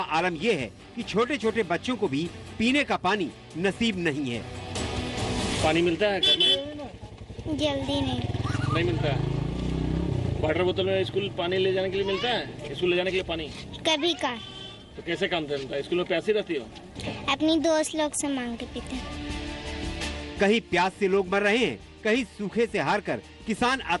आलम यह है कि छोटे छोटे बच्चों को भी पीने का पानी नसीब नहीं है पानी मिलता है घर में जल्दी नहीं नहीं मिलता है वाटर बोतल में स्कूल पानी ले जाने के लिए मिलता है स्कूल ले जाने के लिए पानी कभी का तो कैसे काम करता है स्कूल में प्यासी रहती हो अपनी दोस्त लोग से मांग के पीते कहीं प्यास से लोग मर रहे हैं कहीं सूखे से कर किसान